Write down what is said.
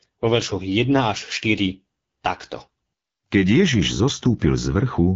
vo veršoch 1 až 4 takto. Keď Ježiš zostúpil z vrchu,